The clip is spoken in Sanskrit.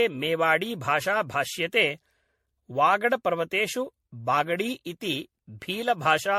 मेवाडीभाषा भाष्यते वागडपर्वतेषु बागडी इति भीलभाषा